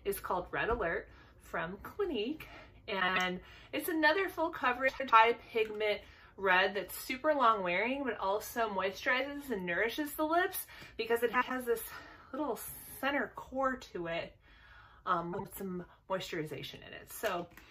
is called Red Alert from Clinique and it's another full coverage high pigment red that's super long wearing, but also moisturizes and nourishes the lips because it has this little center core to it um, with some moisturization in it. So